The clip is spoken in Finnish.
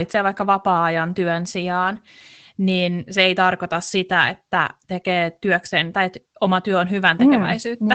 valitsee vaikka vapaa-ajan työn sijaan, niin se ei tarkoita sitä, että tekee työkseen tai että oma työ on hyvän mm, tekeväisyyttä.